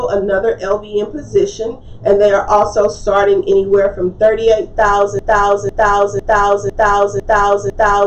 another LVN position, and they are also starting anywhere from thirty-eight thousand